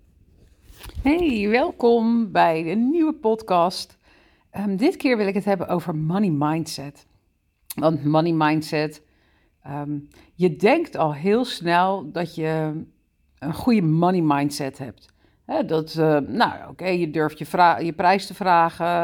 Hey, welkom bij een nieuwe podcast. Ehm, dit keer wil ik het hebben over money mindset. Want money mindset, ehm, je denkt al heel snel dat je een goede money mindset hebt. dat, eh, nou oké, je durft je, je, prijs te vragen